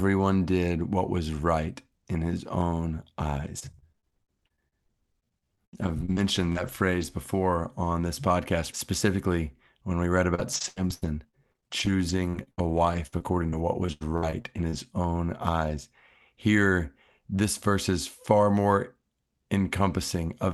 Everyone did what was right in his own eyes. I've mentioned that phrase before on this podcast, specifically when we read about Samson choosing a wife according to what was right in his own eyes. Here, this verse is far more encompassing of